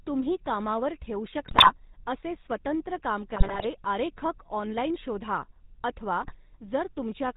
तुम्ही कामावर ठेवू शकता असे स्वतंत्र काम करणारे आरेखक ऑनलाईन शोधा अथवा जर तुमच्याकडे